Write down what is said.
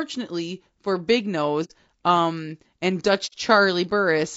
Unfortunately for Big Nose um, and Dutch Charlie Burris